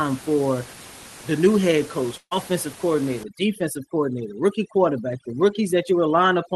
for the new head coach, offensive coordinator, defensive coordinator, rookie quarterback, the rookies that you're relying upon in